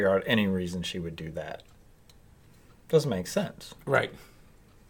out any reason she would do that doesn't make sense right